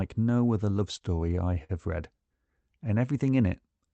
like no other love story I have read, and everything in it,